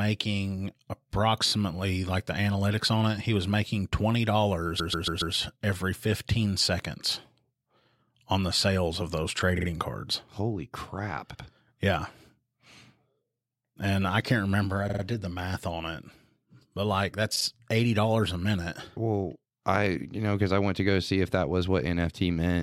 making approximately like the analytics on it, he was making $20 every 15 seconds on the sales of those trading cards. Holy crap. Yeah. And I can't remember. I did the math on it, but like that's $80 a minute. Well, I, you know, because I went to go see if that was what NFT meant.